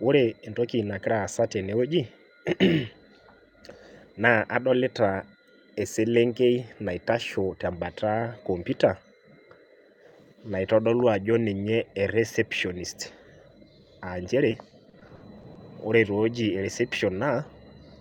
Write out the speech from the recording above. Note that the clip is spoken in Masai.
Wore entoki nakira aasa tene wueji, naa adolita eselenkei naitasho tembata computer, naitodolu ajo ninye e receptionist, aa nchere, wore taa ewoji ereception naa,